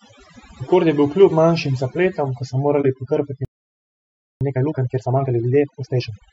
Rekord je bil kljub manjšim zapletom, ko so morali pokrpati nekaj lukenj, kjer so manjkali ljudje, uspešen.